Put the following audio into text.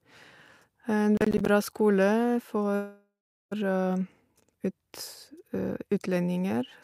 En veldig bra skole for ut utlendinger